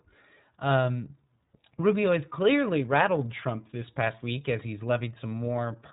Um, Rubio has clearly rattled Trump this past week as he's levied some more